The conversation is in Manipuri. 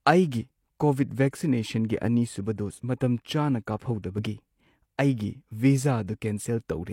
ꯑꯩꯒꯤ ꯀꯣꯚꯤꯗ ꯚꯦꯛꯁꯤꯅꯦꯁꯟꯒꯤ ꯑꯅꯤꯁꯨꯕ ꯗꯣꯁ ꯃꯇꯝꯆꯥꯅ ꯀꯥꯞꯍꯧꯗꯕꯒꯤ ꯑꯩꯒꯤ ꯚꯤꯖꯥ ꯑꯗꯨ ꯀꯦꯟꯁꯦꯜ ꯇꯧꯔꯦ꯫